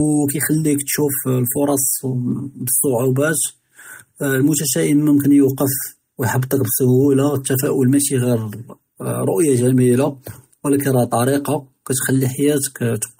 וְכּיַחְלִיק תְּשׁוּף אֶלְפְּרְס מְמַם בֶּצְ'עוּבַּאת, אֶלְמֻתְשַאאֵם יְמוּכֶּן יְוַקֵּף וְיְחַבֵּטְךּ בִּסְהוּלָּה, אֶתְתַפַאֲל מַשִּי גִּיר רֻאוּיָה ג'מִילָה וּלָקִין רַאהּ תַרִיקָה כְּתְחַלִּי חַיַאתֶךּ תִּבְקִּי